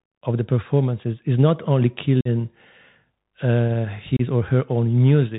of the performances is not only killing uh, his or her own music,